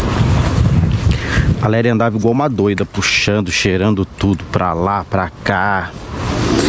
A Léria andava igual uma doida, puxando, cheirando tudo pra lá, pra cá.